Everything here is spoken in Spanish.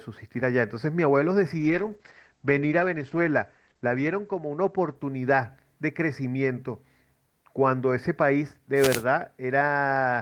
subsistir allá. Entonces, mis abuelos decidieron venir a Venezuela, la vieron como una oportunidad de crecimiento cuando ese país de verdad era,